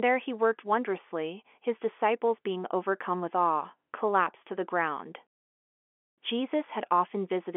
there he worked wondrously, his disciples being overcome with awe, collapsed to the ground. Jesus had often visited